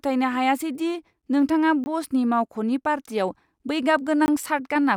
फोथायनो हायासै दि नोंथाङा ब'सनि मावख'नि पार्टियाव बै गाबगोनां शार्ट गानना